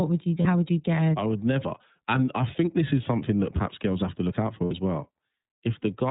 would you? How would you get? I would never. And I think this is something that perhaps girls have to look out for as well. If the